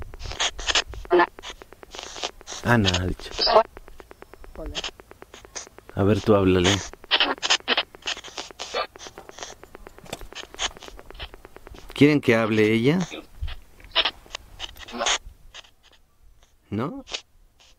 Ana, ha dicho. A ver, tú háblale. ¿Quieren que hable ella? ¿No?